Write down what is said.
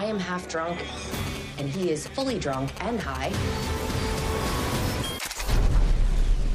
am half drunk and he is fully drunk and high,